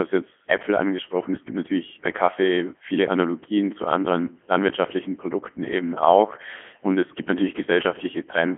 hast jetzt Äpfel angesprochen. Es gibt natürlich bei Kaffee viele Analogien zu anderen landwirtschaftlichen Produkten eben auch. Und es gibt natürlich gesellschaftliche Trends